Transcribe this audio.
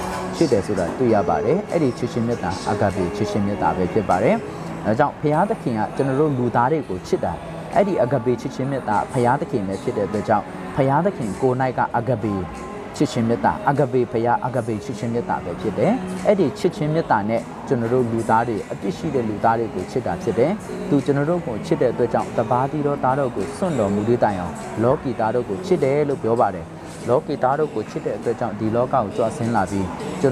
ချစ်တယ်ဆိုတာတွေ့ရပါတယ်အဲ့ဒီချစ်ချင်းမြတ်တာအဂပေချစ်ချင်းမြတ်တာပဲဖြစ်ပါတယ်ဒါကြောင့်ဘုရားသခင်ကကျွန်တော်တို့လူသားတွေကိုချစ်တာအဲ့ဒီအဂပေချစ်ချင်းမြတ်တာဘုရားသခင်ပဲဖြစ်တဲ့အတွက်ကြောင့်ဘုရားသခင်ကိုနိုင်ကအဂပေချစ်ချင်းမေတ္တာအဂဘေဖရာအဂဘေချစ်ချင်းမေတ္တာပဲဖြစ်တယ်အဲ့ဒီချစ်ချင်းမေတ္တာနဲ့ကျွန်တော်တို့လူသားတွေအပြစ်ရှိတဲ့လူသားတွေကိုချစ်တာဖြစ်တယ်သူကျွန်တော်တို့ကိုချစ်တဲ့အတွက်ကြောင့်တပါးတီတော်သားတော်ကိုစွန့်တော်မူလေးတိုင်အောင်လောကီသားတော်ကိုချစ်တယ်လို့ပြောပါတယ်လောကီသားတို့ကိုချစ်တဲ့အတွက်ကြောင့်ဒီလောကကိုကြွဆင်းလာပြီးကျွန